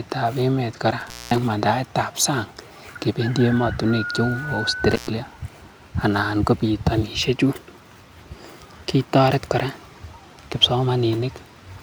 ab emet kora mandaet ab sang kebendi emotinwek cheu Australia anan kobitonishechun. Kitoret kora kipsomaninik